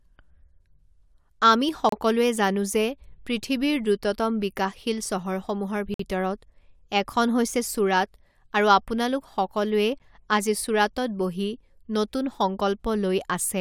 আমি সকলোৱে জানো যে পৃথিৱীৰ দ্ৰুততম বিকাশশীল চহৰসমূহৰ ভিতৰত এখন হৈছে চুৰাট আৰু আপোনালোক সকলোৱে আজি চুৰাটত বহি নতুন সংকল্প লৈআছে।